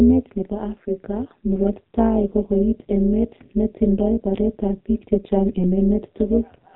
Emet nebo Afrika murot taii kokoik emet netindoi baret ab biik chechang en emet tukul